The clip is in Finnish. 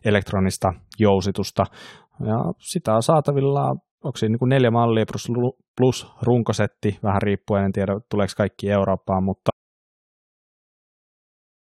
elektronista jousitusta. Ja sitä on saatavilla onko siinä niin kuin neljä mallia plus, plus runkosetti, vähän riippuen, en tiedä tuleeko kaikki Eurooppaan, mutta